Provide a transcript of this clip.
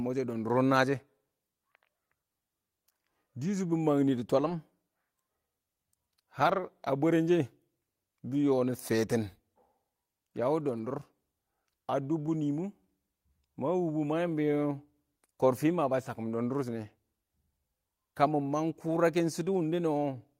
wʊshɛ dɔndʊr wɔ shɪn nashɛ dɪ shʊ bɪ mang nɪ dɪ twalɪm har a bwɛrɛn shɛ bɪ yɔ nɪ fɛtɪn a wɪ dɔndʊr a dʊbbɔ nɪɪ mʊ, ma wʊbʊ, ma yɪmbɔ korfɪ ba shak dɔndʊr shɪn nɛ, ka mɪ mang kʊrakɛn shɪdɔ wʊnɪ